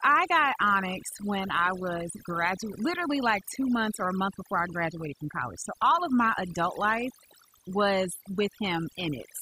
I got Onyx when I was graduate, literally like two months or a month before I graduated from college. So all of my adult life was with him in it.